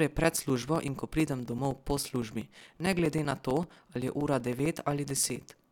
torej pred službo in ko pridem domov po službi, ne glede na to, ali je ura devet ali deset.